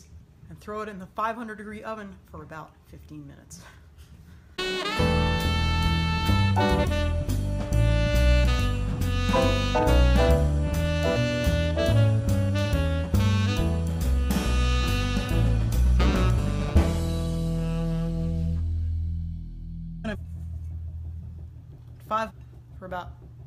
and throw it in the 500 degree oven for about 15 minutes. I'm gonna 500 for about